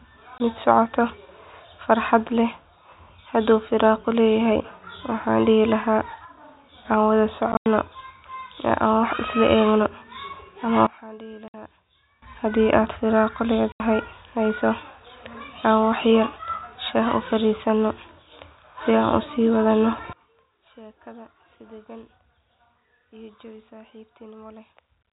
mid socota farxad leh hadduu firaaqo leeyahay waxaan dhihi lahaa aan wada socon oo aan wax isla eegno ama waxaan dhihi lahaa haddii aad firaaqo haysato aan wax yar shaah u fariisanno si aan u sii wadno sheekada si degan iyo jawi saaxiibtinimo leh.